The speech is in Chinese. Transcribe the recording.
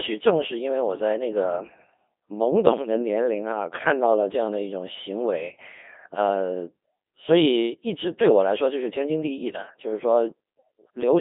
许正是因为我在那个。懵懂的年龄哈，看到了这样的一种行为，呃，所以一直对我来说就是天经地义的，就是说留